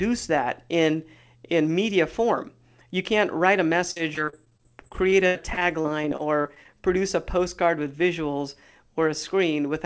produce that in in media form. You can't write a message or create a tagline or produce a postcard with visuals or a screen without